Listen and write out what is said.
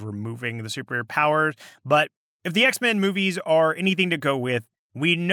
removing the superhero powers, but if the X Men movies are anything to go with, we know